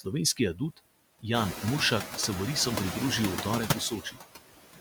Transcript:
Slovenski adut Jan Muršak se bo risom pridružil v torek v Sočiju.